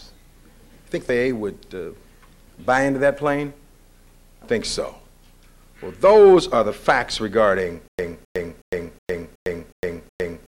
I think FAA would uh, buy into that plane? think so. Well, those are the facts regarding